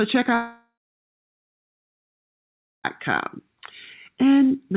check out travelwithanita.com. And